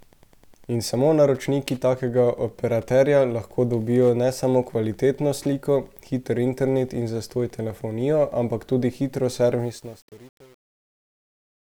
In samo naročniki takega operaterja lahko dobijo ne samo kvalitetno sliko, hiter internet in zastonj telefonijo, ampak tudi hitro servisno storitev, ko jo potrebujejo.